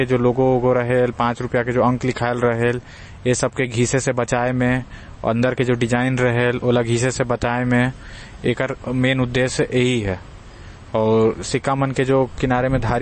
जो लोगों रहते ओला बचा सके। घिसे से आऊ जो गोल धार